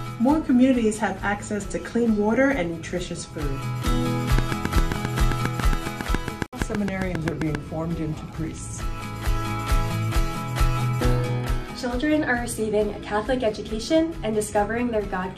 more communities have access to clean water and nutritious food. Seminarians are being formed into priests. Children are receiving a Catholic education and discovering their God-given